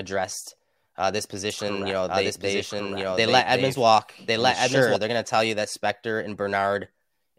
addressed uh, this position. Correct. You know they they've they let Edmunds walk, and sure, they're going to tell you that Spector and Bernard